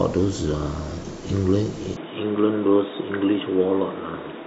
about those uh England in England those English warlord lah